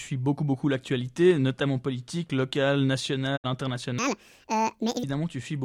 suis beaucoup beaucoup l'actualité, notamment politique, locale, nationale, internationale, euh, mais évidemment tu suis